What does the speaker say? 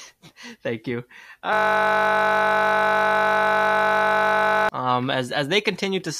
Thank you. All Um, as as they continue to